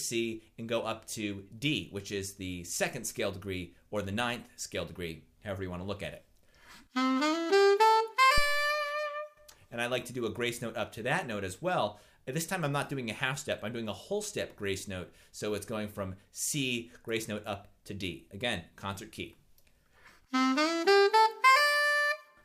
C and go up to D, which is the second scale degree or the ninth scale degree, however you want to look at it. And I like to do a grace note up to that note as well. This time I'm not doing a half step, I'm doing a whole step grace note. So it's going from C grace note up to D. Again, concert key.